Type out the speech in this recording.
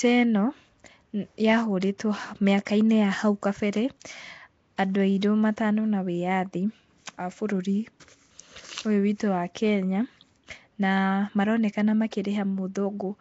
ĩno yahũrĩtwo mĩaka-inĩ ya hau kabere, andũ airũ matanona wĩyathi wa bũrũri ũyũ witũ wa Kenya. Na maronekana makĩrĩha mũthũngũ